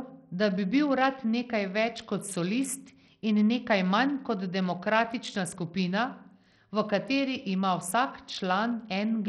da bi bil rad nekaj več kot solist in nekaj manj kot demokratična skupina, v kateri ima vsak član en